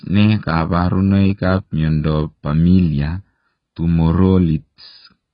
ne kabarunoik ap miondop Pamilia tumorolit